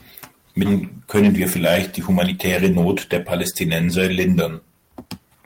Mit Maßnahmen können wir vielleicht die humanitäre Not der Palästinenser lindern.